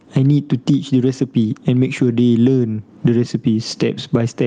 I need to teach the recipe and make sure they learn the recipes steps by step